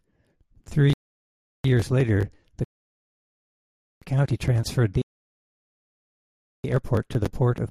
Three years later the county transferred the airport to the Port of